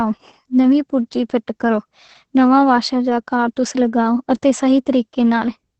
نواں پرزا فٹ کرو، نواں واشر یا کارٹریج لاؤ۔ اتے صحیح طریقے نال۔